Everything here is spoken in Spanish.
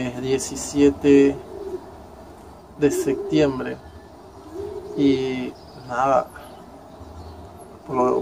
es 17 de septiembre. Y nada, por lo